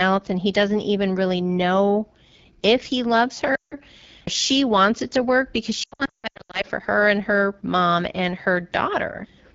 else, and he doesn't even really know if he loves her. She wants it to work because she wants a better life for her and her mom and her daughter